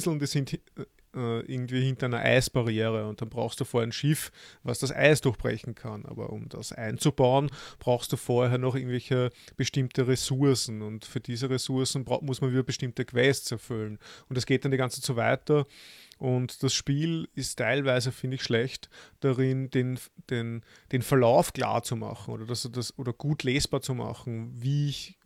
die sind äh, äh, irgendwie hinter einer Eisbarriere und dann brauchst du vorher ein Schiff, was das Eis durchbrechen kann. Aber um das einzubauen, brauchst du vorher noch irgendwelche bestimmte Ressourcen und für diese Ressourcen muss man wieder bestimmte Quests erfüllen. Und das geht dann die ganze Zeit so weiter. Und das Spiel ist teilweise, finde ich, schlecht darin, den, den, den Verlauf klar zu machen oder, das, das, oder gut lesbar zu machen, wie ich